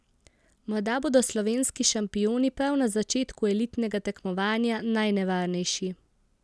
Morda bodo slovenski šampioni prav na začetku elitnega tekmovanja najnevarnejši.